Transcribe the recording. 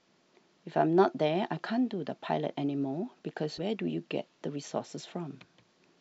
if I'm not there I can't do the pilot anymore because where do you get the resources from